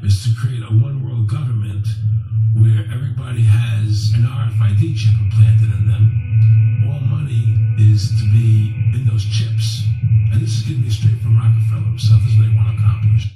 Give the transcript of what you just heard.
is to create a one world government where everybody has an RFID chip implanted in them. All money is to be in those chips. And this is going to be straight from Rockefeller himself. This is what they want to accomplish.